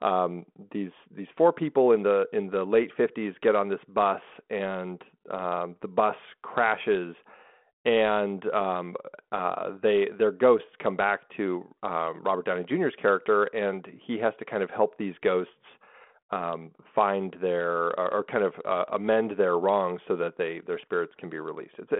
um, these these four people in the in the late fifties get on this bus and um, the bus crashes and um, uh, they their ghosts come back to um, Robert Downey Jr.'s character and he has to kind of help these ghosts um, find their or, or kind of uh, amend their wrongs so that they their spirits can be released. It's